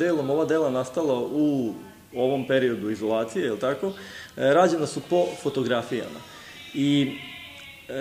delom ova dela nastala u ovom periodu izolacije, je li tako, e, rađena su po fotografijama. I